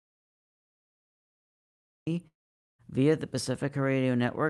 via the Pacifica Radio Network